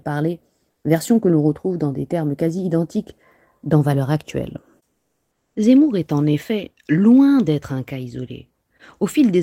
parlé, version que l'on retrouve dans des termes quasi identiques dans valeur actuelle. Zemmour est en effet loin d'être un cas isolé. Au fil des